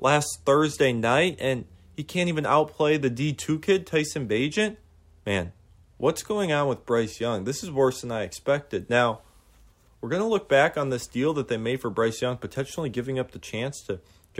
last Thursday night, and he can't even outplay the D2 kid, Tyson Bagent. Man, what's going on with Bryce Young? This is worse than I expected. Now, we're going to look back on this deal that they made for Bryce Young, potentially giving up the chance to